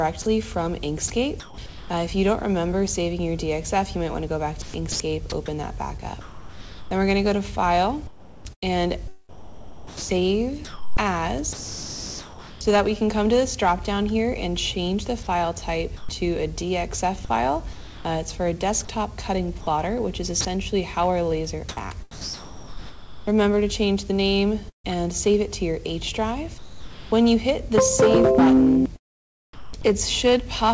correctly from Inkscape. Uh, if you don't remember saving your DXF, you might want to go back to Inkscape, open that back up. Then we're going to go to File and Save As, so that we can come to this drop down here and change the file type to a DXF file. Uh, it's for a desktop cutting plotter, which is essentially how our laser acts. Remember to change the name and save it to your H drive. When you hit the save button, it should pop